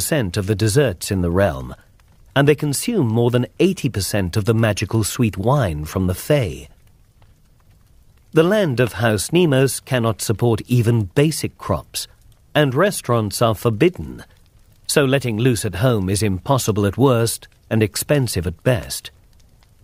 of the desserts in the realm, and they consume more than 80% of the magical sweet wine from the Fae. The land of House Mnemos cannot support even basic crops, and restaurants are forbidden, so letting loose at home is impossible at worst and expensive at best.